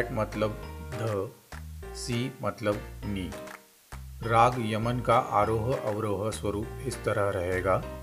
मतलब ध सी मतलब नी राग यमन का आरोह अवरोह स्वरूप इस तरह रहेगा